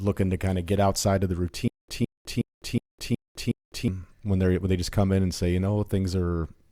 looking to kind of get outside of the routine. them when they're when they just come in and say, you know, things are